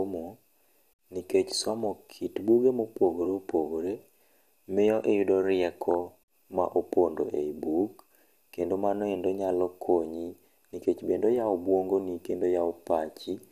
somo, nikech somo kit buge mo opogore opogore miyo iyudo rieko ma opondo e yi buk kendo manoendo nyalo konyi nikech bende oyao obuongoni kendo oyao pachi